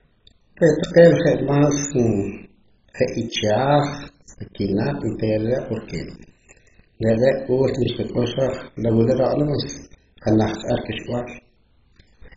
re' taqee' je' más je' ichaj kinaq' oontera re' porque re' re' ultima xkak'ux hoj la wula ro'na pues janaj cha ar k'uxb'al.